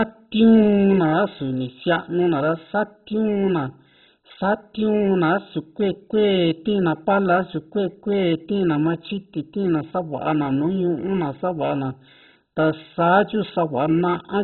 saatiuna asu ni sianu na ra satiu´n na satiu´n na a su kue kue tii´n na pala a´su kue kue tii´n na matyiti tii´n na sava na nùù ñuu na sava na taa´sa tyu sava naa